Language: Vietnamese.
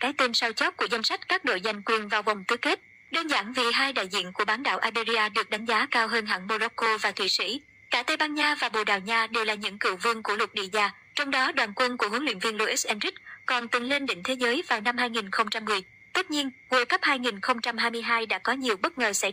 cái tên sao chót của danh sách các đội giành quyền vào vòng tứ kết. Đơn giản vì hai đại diện của bán đảo Iberia được đánh giá cao hơn hẳn Morocco và Thụy Sĩ. Cả Tây Ban Nha và Bồ Đào Nha đều là những cựu vương của lục địa già, trong đó đoàn quân của huấn luyện viên Luis Enrique còn từng lên đỉnh thế giới vào năm 2010. Tất nhiên, World Cup 2022 đã có nhiều bất ngờ xảy